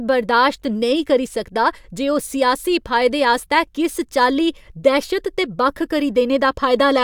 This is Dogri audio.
बर्दाश्त नेईं करी सकदा जे ओह् सियासी फायदे आस्तै किस चाल्ली दैह्शत ते बक्ख करी देने दा फायदा लै